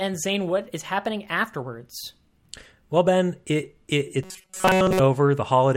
And Zane, what is happening afterwards? Well, Ben, it, it it's finally over. The holiday